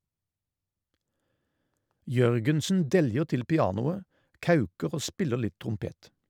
Jørgensen deljer til pianoet, kauker og spiller litt trompet.